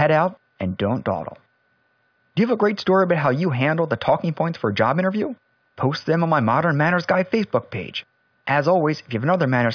head out and don't dawdle. Do you have a great story about how you handled the talking points for a job interview? Post them on my Modern Manners Guy Facebook page. As always, if you have another manners